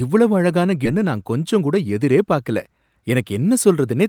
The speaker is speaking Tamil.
இவ்வளவு அழகான குடுப்பீங்கன்னு நான் கொஞ்சம்கூட எதிரேபாக்கல, எனக்கு என்ன சொல்றதுன்னே